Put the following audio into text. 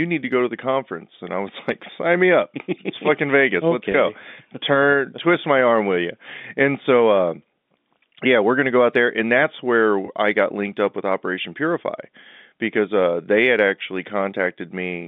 "You need to go to the conference," and I was like, "Sign me up. It's fucking Vegas. okay. Let's go." Turn, twist my arm, will you? And so. Uh, yeah, we're going to go out there. And that's where I got linked up with Operation Purify because uh, they had actually contacted me